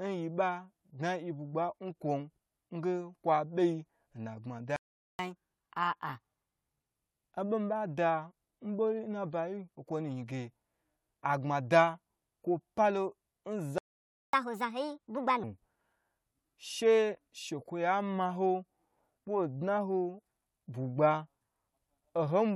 yi ba dna yi bugba n kwo nge kwo be yi na gbadayi a a obo mi bada kwo nan bayi nkwo nuyi ge agbmada ku o pa n zo zo ho yi bugbanu she sheyi a maho ho dna bugba